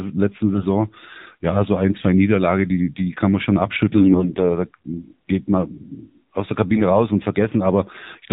letzten Saison, ja, so ein, zwei Niederlage, die, die kann man schon abschütteln und äh, da geht man aus der Kabine raus und vergessen. Aber ich